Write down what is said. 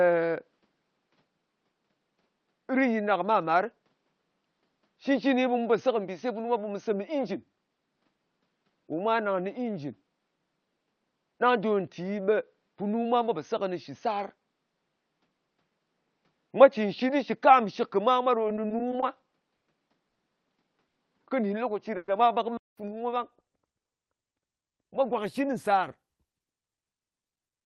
Ɓe. Rit yit na ka mar-màrɨ. Cɨn cɨni ɓu pò se kɨ mbìse funu mwa ɓe mu sè mɨ injin. Ò mwa nang nɨ injɨn. Ɗang don nti, ɓe punu mwa pò se kɨnɨ shi sar. Mwa cɨn shit shɨ kam nshɨk mwa ɗo nunu mwa. Kɨ nɗin lokaci ma, ɓe kɨ mat funu mwa ɓang. Mwa gwàk shɨn nsàr